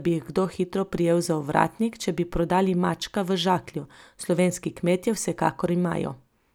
bi jih kdo hitro prijel za ovratnik, če bi prodali mačka v žaklju, slovenski kmetje vsekakor imajo.